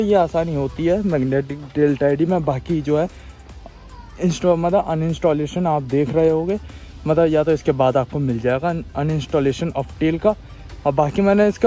ये आसानी होती है मैग्नेटिक टेल टाइडी में बाकी जो है इंस्टॉल मतलब अनइंस्टॉलेशन आप देख रहे होगे मतलब या तो इसके बाद आपको मिल जाएगा अनइंस्टॉलेशन ऑफ टेल का और बाकी मैंने इसका